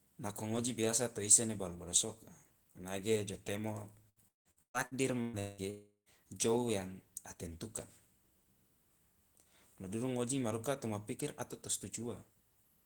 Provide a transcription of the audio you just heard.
nako ngoji biasa to isene balu balusu oka nage jo temo takdir manege jou yang a tentukan, lo duru ngoji maruka toma pikir a to situju ua,